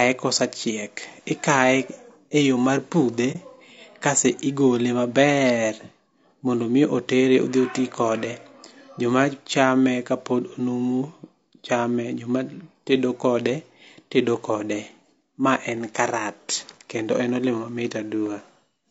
kose chiek ikae, ikae e yoo mar pudhe kas igole maber mondo mi otere odhi otii kode. Joma chame kapod numu chame joma tedo kode tedo kode. Ma en karat kendo omit aduwa.